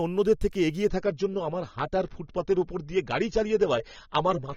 অন্যদের থেকে এগিয়ে থাকার জন্য আমার হাঁটার ফুটপাথের ওপর দিয়ে গাড়ি চালিয়ে দেওয়ায় আমার